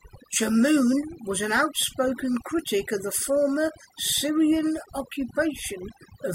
Chamoun was an outspoken critic of the former Syrian occupation of